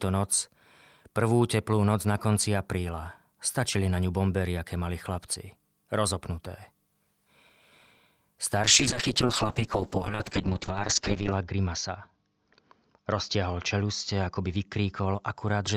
noc, prvú teplú noc na konci apríla. Stačili na ňu bombery, aké mali chlapci. Rozopnuté. Starší zachytil chlapíkov pohľad, keď mu tvár skrivila grimasa. Roztiahol čeluste, ako by vykríkol, akurát, že